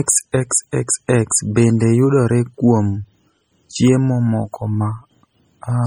xxxx bende yudore kuom chiemo moko ma aa